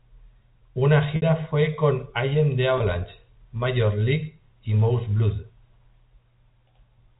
Una gira fue con I Am the Avalanche, Major League, y Moose Blood.